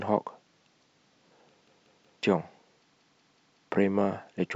Hock Chong Fah Cheong and Prema